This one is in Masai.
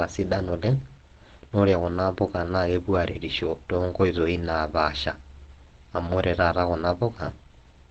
sidan oleng', ore Kuna puka naa kepuo aretisho too inkoitoi napaasha. Amu ore taata Kuna puka, ore